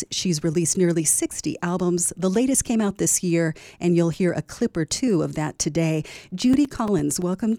she's released nearly 60 albums. The latest came out this year, and you'll hear a clip or two of that today. Judy Collins, welcome